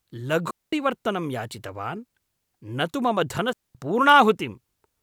लघु परिवर्तनं याचितवान्, न तु मम धनस्य पूर्णाहुतिं!